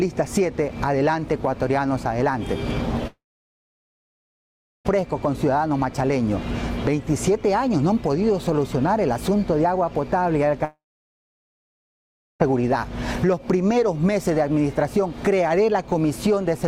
lista 7, adelante ecuatorianos, adelante. ofrezco con ciudadanos machaleños. 27 años no han podido solucionar el asunto de agua potable y seguridad. Los primeros meses de administración crearé la Comisión de